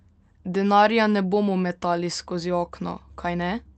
Denarja ne bomo metali skozi okno, kajne?